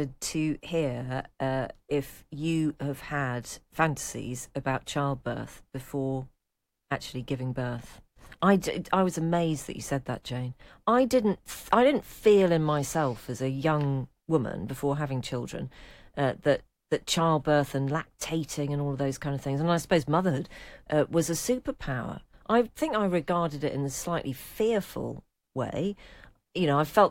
to hear uh, if you have had fantasies about childbirth before actually giving birth. I, did, I was amazed that you said that, Jane. I didn't I didn't feel in myself as a young woman before having children uh, that that childbirth and lactating and all of those kind of things, and I suppose motherhood uh, was a superpower. I think I regarded it in a slightly fearful way. You know, I felt